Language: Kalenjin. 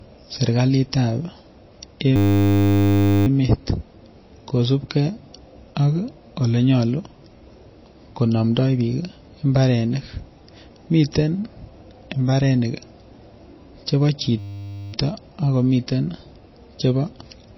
serikalit ab emet kosupkei ak olenyolu konamdoigei piik imbarenik miten imbarenik chepo chito akomiten chepo